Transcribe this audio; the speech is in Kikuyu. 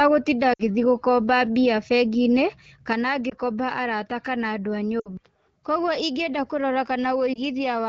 itagũtinda gĩthiĩ gũkomba mbia bengi-inĩ kana ngĩkomba arata kana andũ a nyũmba. Kwoguo ingĩenda kũrora kana ũigithia